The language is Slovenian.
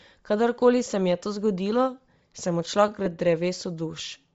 Kadar koli se mi je to zgodilo, sem odšla k drevesu duš.